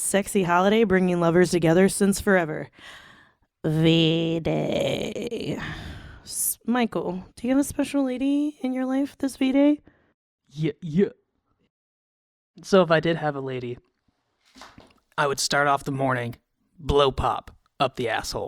sexy holiday bringing lovers together since forever. V Day. S- Michael, do you have a special lady in your life this V Day? Yeah, yeah. So, if I did have a lady, I would start off the morning, blow pop up the asshole.